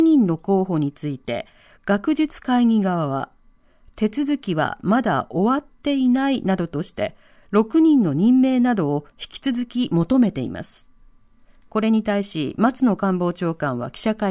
人の候補について、学術会議側は、手続きはまだ終わっていないなどとして、6人の任命などを引き続き求めています。これに対し、松野官房長官は記者会